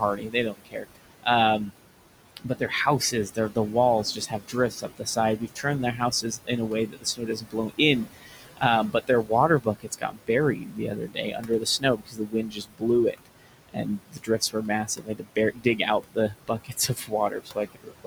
hardy. They don't care. Um, but their houses, their the walls just have drifts up the side. We've turned their houses in a way that the snow doesn't blow in, um, but their water buckets got buried the other day under the snow because the wind just blew it, and the drifts were massive. I had to bear, dig out the buckets of water so I could replace